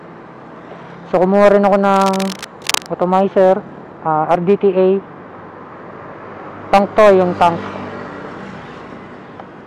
So, kumuha rin ako ng atomizer, ah, RDTA. Tank to, yung tank.